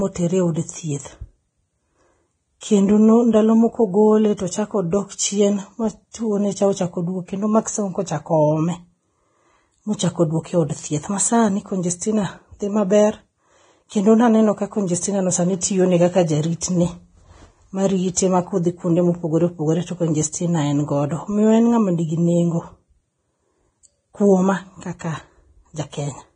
motere e od thieth. Kendo ndalomoko ogole tochakodok chien ma tuwone cha ochakoduogo kendo Mike Sonko ochakoome, mochakodwoke e od thieth. Ma sani Conjestina dhi maber, kendo naneno ka Conjestinano sani tiyone kaka jaritne marite ma kodhi kuonde mopogore opogore to Conjestina en godo. Omiyo en ng'ama nigi nengo kuoma kaka ja Kenya.